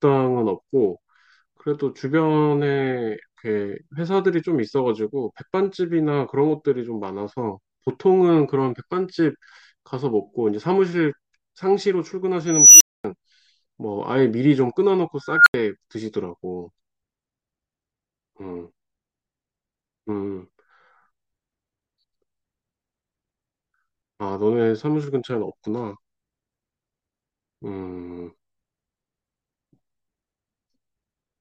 구내식당은 없고, 그래도 주변에 이렇게 회사들이 좀 있어가지고, 백반집이나 그런 것들이 좀 많아서, 보통은 그런 백반집 가서 먹고, 이제 사무실 상시로 출근하시는 뭐, 아예 미리 좀 끊어놓고 싸게 드시더라고. 음, 음. 아, 너네 사무실 근처에는 없구나. 음,